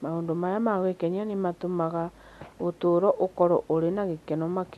maũndũ maya ma gwĩkenia nĩ matũmaga ũtũũro ũkorũo ũrĩ na gĩkeno